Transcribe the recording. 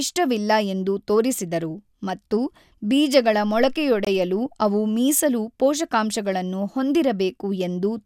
ಪಿಷ್ಟವಿಲ್ಲ ಎಂದು ತೋರಿಸಿದರು ಮತ್ತು ಬೀಜಗಳ ಮೊಳಕೆಯೊಡೆಯಲು ಅವು ಮೀಸಲು ಪೋಷಕಾಂಶಗಳನ್ನು ಹೊಂದಿರಬೇಕು ಎಂದು